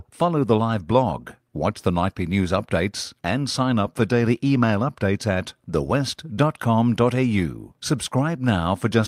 follow the live blog, watch the nightly news updates, and sign up for daily email updates at thewest.com.au. Subscribe now for just